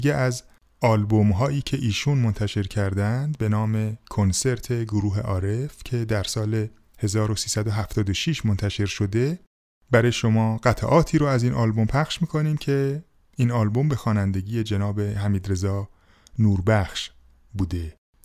دیگه از آلبوم هایی که ایشون منتشر کردند به نام کنسرت گروه عارف که در سال 1376 منتشر شده برای شما قطعاتی رو از این آلبوم پخش میکنیم که این آلبوم به خوانندگی جناب حمیدرضا نوربخش بوده